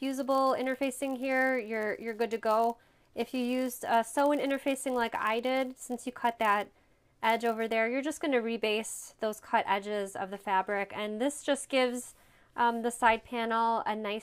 fusible interfacing here, you're, you're good to go. If you used a sew-in interfacing like I did, since you cut that edge over there, you're just gonna rebase those cut edges of the fabric. And this just gives um, the side panel a nice